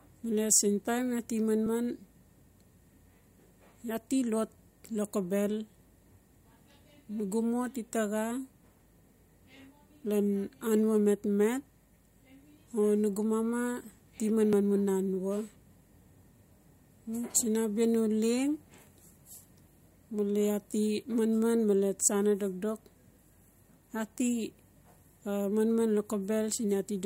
siin taim iaa ti manman iaa ti lot lokobel. nugu mo ti taraian hanua mat. o nugu mamati manmanmu lan hanua mil siin abia no leng male iaa ti manman male tsana dokdok iaa ti manman lokobel siin iaa to